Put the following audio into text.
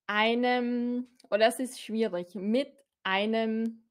einem, oder oh, es ist schwierig, mit einem